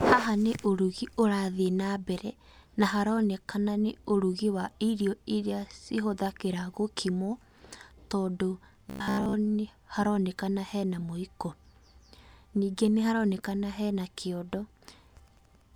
Haha nĩ ũrugi ũrathiĩ nambere, na haronekana nĩ ũrugi wa irio cihũthagĩra gũkimwo, tondũ nĩharonekana hena mwĩiko. Ningĩ nĩharonekana hena kĩondo.